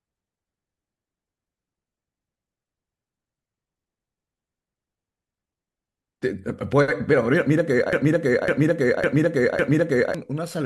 Te- te- puede- pero mira, mira que hay un- una